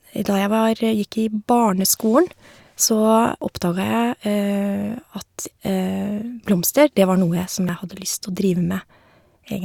Da jeg var gikk i barneskolen, så oppdaga jeg at blomster, det var noe jeg som jeg hadde lyst å drive med